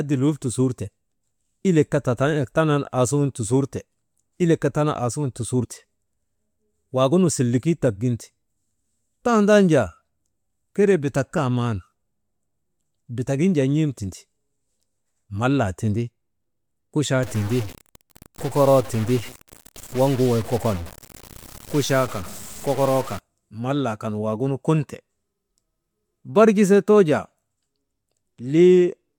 lahadi lul tusurte ilek kaa tanan «hesitation» aasugun tusurte, waagunu silikitdagin ti. Tandan jaa keree bitak ka man, bitagin jaa n̰em tindi, malaa tindi, kuchaa tindi, kokoroo tindi, waŋgu wey kokon, kuchaa kan, kokoroo kan malaa kan waagunu kunte. Barjisee too jaa